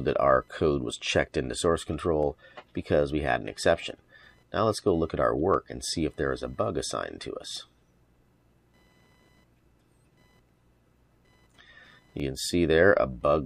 that our code was checked into source control because we had an exception. Now let's go look at our work and see if there is a bug assigned to us. You can see there a bug